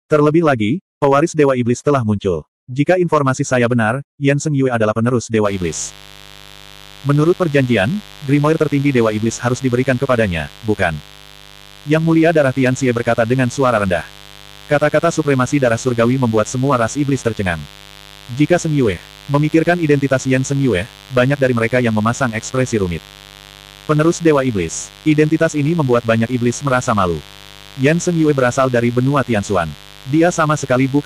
Terlebih lagi, pewaris Dewa Iblis telah muncul. Jika informasi saya benar, Yan Seng Yue adalah penerus Dewa Iblis. Menurut perjanjian, Grimoire tertinggi Dewa Iblis harus diberikan kepadanya, bukan? Yang Mulia Darah Tian Xie berkata dengan suara rendah. Kata-kata supremasi darah surgawi membuat semua ras iblis tercengang. Jika Seng Yue memikirkan identitas Yan Seng Yue, banyak dari mereka yang memasang ekspresi rumit. Penerus Dewa Iblis, identitas ini membuat banyak iblis merasa malu. Yan Seng Yue berasal dari benua Tianxuan. Dia sama sekali bukan